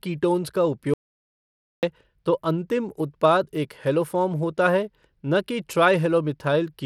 ketones का उपयोग है तो अंतिम उत्पाद एक हैलोफ़ॉर्म होता है न कि ट्राइहैलोमिथाइल